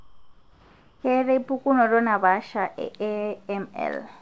ketae pukunoto napaasha e AML.